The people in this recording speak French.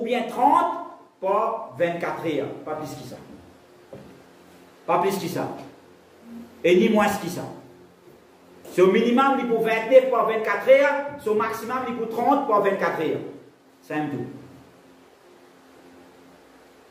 bien 30 pas 24 heures, pas plus que ça. Pas plus que ça. Et ni moins que ça. au minimum, il pour 29 pour 24 heures. au maximum, il pour 30 pour 24 heures. C'est un tout.